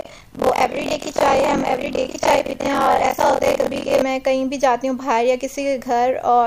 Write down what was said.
वो एवरीडे की चाय है हम एवरीडे की चाय पीते हैं और ऐसा होता है कभी कि मैं कहीं भी जाती हूँ बाहर या किसी के घर और